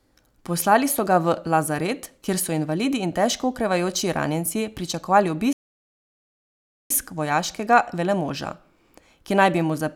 Poslali so ga v lazaret, kjer so invalidi in težko okrevajoči ranjenci pričakovali obisk vojaškega velmoža, ki naj bi mu